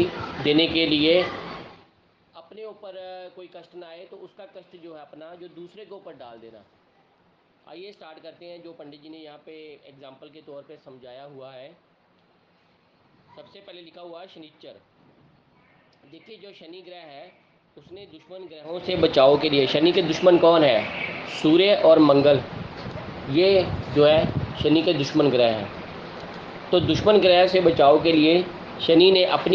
देने के लिए अपने ऊपर कोई कष्ट ना आए तो उसका कष्ट जो है अपना जो दूसरे के ऊपर डाल देना आइए स्टार्ट करते हैं जो पंडित जी ने यहाँ पे एग्जाम्पल के तौर पे समझाया हुआ है सबसे पहले लिखा हुआ है शनिचर देखिए जो शनि ग्रह है उसने दुश्मन ग्रहों से बचाव के लिए शनि के दुश्मन कौन है सूर्य और मंगल ये जो है शनि के दुश्मन ग्रह हैं तो दुश्मन ग्रह से बचाव के लिए शनि ने अपनी